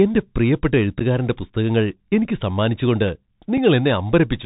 എൻ്റെ പ്രിയപ്പെട്ട എഴുത്തുകാരന്റെ പുസ്തകങ്ങൾ എനിക്ക് സമ്മാനിച്ചുകൊണ്ട് നിങ്ങൾ എന്നെ അമ്പരപ്പിച്ചു